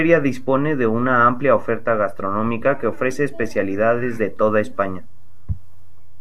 Feria dispone de una amplia oferta gastronómica que ofrece especialidades de toda España.